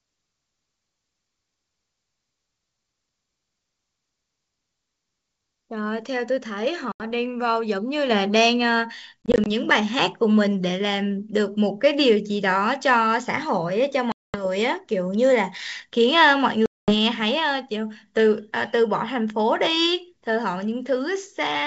Đó, theo tôi thấy họ đang vào giống như là đang ờ, dùng những bài hát của mình để làm được một cái điều gì đó cho xã hội á, cho mọi người á kiểu như là khiến ờ, mọi người nè hãy ờ, kiểu từ ờ, từ bỏ thành phố đi thờ họ những thứ xa